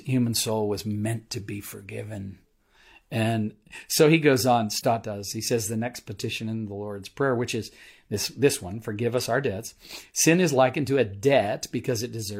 human soul was meant to be forgiven and so he goes on, Stott does. He says the next petition in the Lord's Prayer, which is this, this one forgive us our debts. Sin is likened to a debt because it deserves